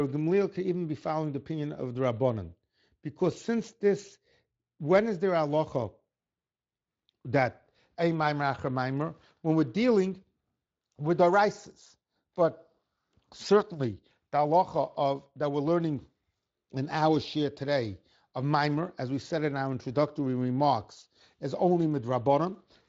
Gamliel could even be following the opinion of the Rabbanan. Because since this, when is there halacha that a Maimer Achamaimar? When we're dealing with the rices. But certainly, the halacha of, that we're learning in our share today of Mimer, as we said in our introductory remarks, is only midrabanon.